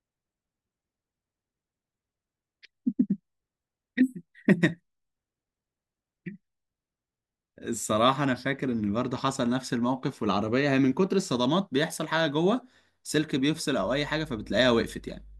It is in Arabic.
الصراحة أنا فاكر إن برضه حصل نفس الموقف والعربية هي من كتر الصدمات بيحصل حاجة جوه سلك بيفصل أو أي حاجة فبتلاقيها وقفت يعني